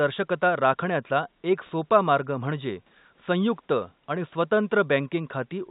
पारदर्शकता राखण्याचा एक सोपा मार्ग म्हणजे संयुक्त आणि स्वतंत्र बँकिंग खाती